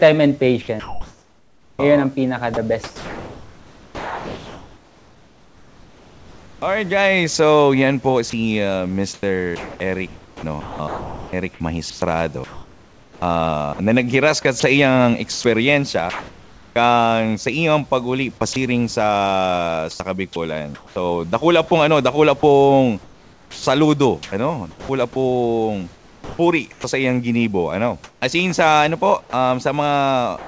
time and patience. Oh. Yun ang pinaka the best na ano na attitude. Alright guys, so yan po si uh, Mr. Eric ano um Eric Mahistrado uh, na naghiraskat sa iyang eksperyensya kang sa iyong paguli pasiring sa sa Kabikulan. So dakula pong ano, dakula pong saludo, ano, dakula pong pagpuri sa sa iyong ginibo, ano. As in sa ano po, um, sa mga